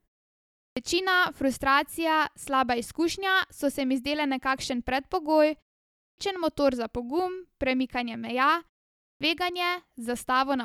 Bolečina, frustracija, slaba izkušnja so se mi zdele nekakšen predpogoj, odličen motor za pogum, premikanje meja, tveganje, za stavo